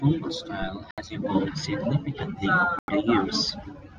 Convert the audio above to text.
vocal style has evolved significantly over the years.